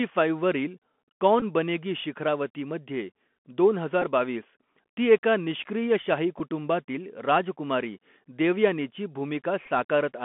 five वरील 'कौन बनेगी शिखरावती'मध्ये दोन हजार बावीस ती एका निष्क्रिय शाही कुटुंबातील राजकुमारी, देवयानीची भूमिका साकारत